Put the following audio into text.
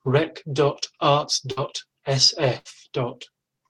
rec.arts.sf.